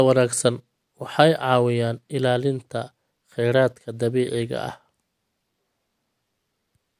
wanaagsan waxay caawiyaan ilaalinta kheyraadka dabiiciga ah.